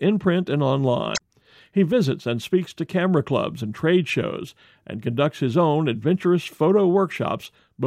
in print and online. He visits and speaks to camera clubs and trade shows and conducts his own adventurous photo workshops